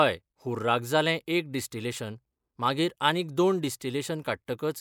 हय उर्राक जालें एक डिस्टिलेशन मागीर आनीक दोन डिस्टिलेशन काडटकच